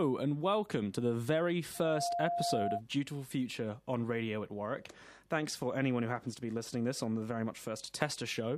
and welcome to the very first episode of Dutiful Future on Radio at Warwick. Thanks for anyone who happens to be listening this on the very much first tester show.